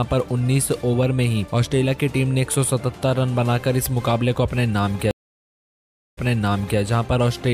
पर उन्नीस ओवर में ही ऑस्ट्रेलिया की टीम ने एक रन बनाकर इस मुकाबले को अपने नाम किया जहां पर ऑस्ट्रेलिया